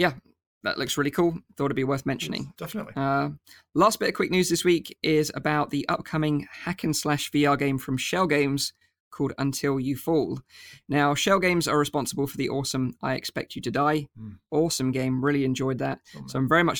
yeah, that looks really cool. Thought it'd be worth mentioning. Definitely. Uh, last bit of quick news this week is about the upcoming hack and slash VR game from Schell Games called Until You Fall. Now, Schell Games are responsible for the awesome I Expect You to Die. Mm. Awesome game. Really enjoyed that. Oh, so I'm very much